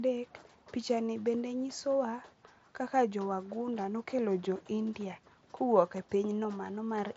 adek pichani bende nyisowa kaka jo wagunda nokelo jo India kowuok e pinyno mano mar